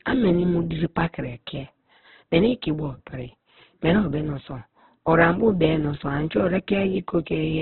meni mu diri pakri eke meni ke bo opri meni o be meniso o an bu be meniso anju o ekea go-go-ye,